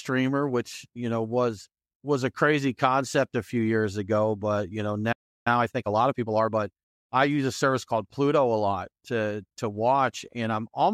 streamer, which, you know, was was a crazy concept a few years ago, but you know, now I think a lot of people are, but I use a service called Pluto a lot to to watch and I'm